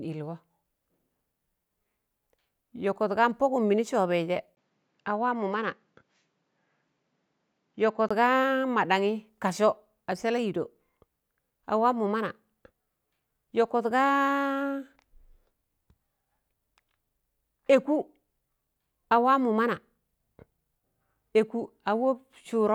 ịlgọ, yọkọt ga n'pọgụm mịnị sọọbẹị jẹ, a waamụ mana, yọkọt ga maɗanyị kasọ a sala'ịdọ, a waamụ mana, yọkọt ga ẹkụ a waamụ mana, ẹkụ a wọb sụụrọ,